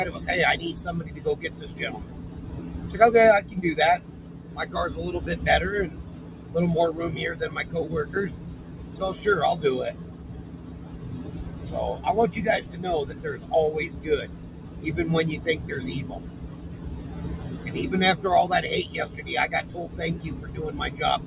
it was, hey, I need somebody to go get this gentleman. It's like, okay, I can do that. My car's a little bit better and a little more roomier than my coworkers. So sure, I'll do it. So I want you guys to know that there's always good even when you think there's evil. And even after all that hate yesterday, I got told thank you for doing my job